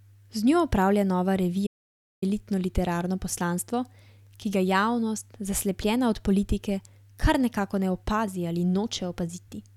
Z njo opravlja Nova revija elitno literarno poslanstvo, ki ga javnost, zaslepljena od politike, kar nekako ne opazi ali noče opaziti.